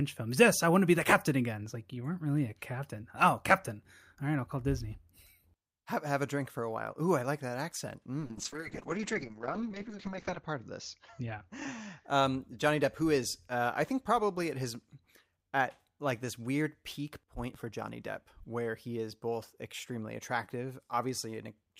film. Yes, I want to be the captain again. It's like you weren't really a captain. Oh, captain. All right, I'll call Disney. Have, have a drink for a while. Ooh, I like that accent. Mm, it's very good. What are you drinking? Rum? Maybe we can make that a part of this. Yeah. um, Johnny Depp, who is, uh, I think, probably at his at like this weird peak point for Johnny Depp where he is both extremely attractive, obviously an